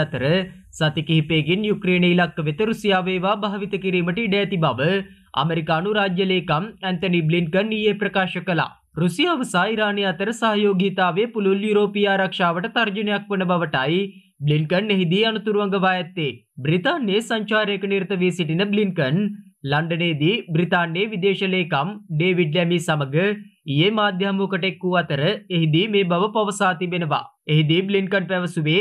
අතර සති කිහිපයකින් යුක්‍රේණ ඉලක්ක වෙත රුසියාවේවා භාවිත කිරීමට ඉඩ ඇති බව අමරිකානු රාජ්‍ය ලේකම් ඇන්තනි බ්ලින්කන් ඊයේ ප්‍රකාශ කළා. රුසියාව සහ ඉරාණය අතර සහයෝගීතාවයේ පුළුල් යුරෝපීය ආරක්ෂාවට තර්ජනයක් වන බවටයි බ්ලින්කන් එහිදී අනතුරුවඟවා ඇත්තේ. බ්‍රිතාන්‍යයේ සංචාරයක නිරත වී සිටින බ්ලින්කන් ලන්ඩනේදී බ්‍රිතාන්‍යයේ විදේශ ලේකම් ඩේවිඩ් ලැමී සමග ඒ මාධ්‍යහමුවකට එක් වූ අතර එහිදී මේ බව පවසා තිබෙනවා. එහිදී බ්ලින්කන් පැවසුවේ